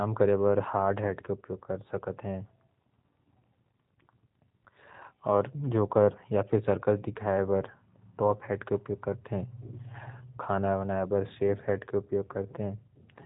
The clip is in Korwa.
में उपयोग में आयल। सर्कस दिखाए बर टॉप हेट के उपयोग कर थे। खाना बनाए बर चीफ हेट के उपयोग कर